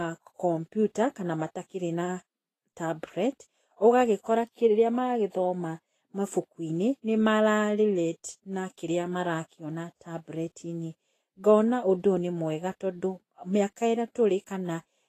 kompyuta kana matakĩrĩ na cs]tablet. Ũgagĩkora kĩrĩa magĩthoma mabuku-inĩ nĩ mara relate na kĩrĩa marakĩona tablet-inĩ. Ngona ũndũ ũyũ nĩ mwega tondũ mĩaka ĩrĩa tũrĩ kana